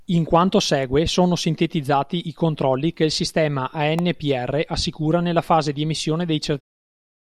In quanto segue sono sintetizzati i controlli che il sistema ANPR assicura nella fase di emissione dei certificati.